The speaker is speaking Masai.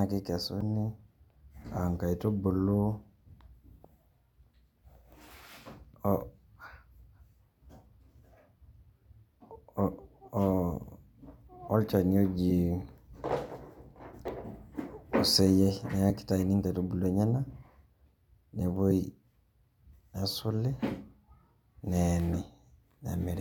kekesuni nkaitubulu olchani oji oseyiai. Neeku kitauni nkaitubulu enyanak, nepoi esuli, neeni. Nemiri.